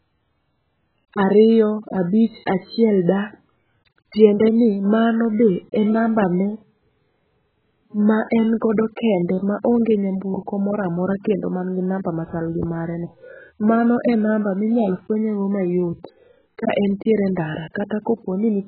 ariyo abich achiel da tiendeni mano be e nambane ma en godo kende ma onge nyamburko moro amora kendo machalgi mareno. Mano be enamba minyal fwenyego mayot ka entiere endara kata kaponi